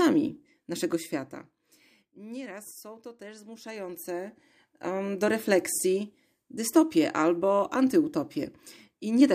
naszego świata. Nieraz są to też zmuszające um, do refleksji dystopie albo antyutopie. I nie da